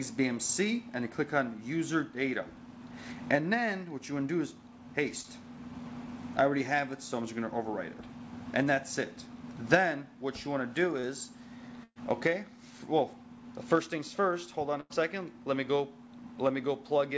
XBMC and click on user data and then what you want to do is Paste. I already have it, so I'm just going to overwrite it. And that's it. Then, what you want to do is, okay, well, first things first, hold on a second, let me go, let me go plug